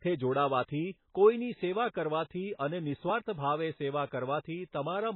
જોડાવાથી, કોઈની સેવા કરવાથી અને નિઃસ્વાર્થભાવે સેવા કરવાથી તમારા